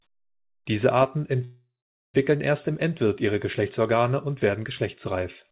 Diese Arten entwickeln erst im Endwirt ihre Geschlechtsorgane und werden geschlechtsreif.